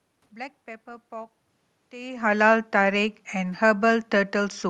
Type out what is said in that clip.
Black Pepper Pork Teh Halia Tarik and herbal Turtle Soup